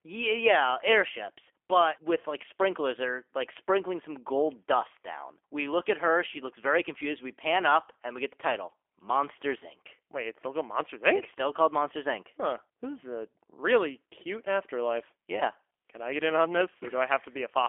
Yeah, yeah, airships, but with like sprinklers or like sprinkling some gold dust down. We look at her, she looks very confused. We pan up and we get the title Monsters Inc. Wait, it's still called Monsters Inc? It's still called Monsters Inc. Huh. This is a really cute afterlife. Yeah. Can I get in on this or do I have to be a